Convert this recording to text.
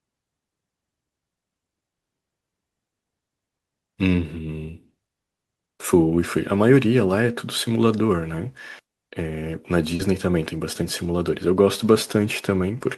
Uhum. Fui, fui. A maioria lá é tudo simulador, né? É, na Disney também tem bastante simuladores. Eu gosto bastante também